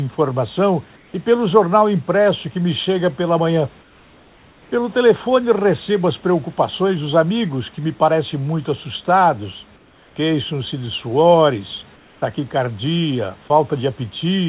informação e pelo jornal impresso que me chega pela manhã. Pelo telefone recebo as preocupações dos amigos que me parecem muito assustados, queixam-se de suores, taquicardia, falta de apetite,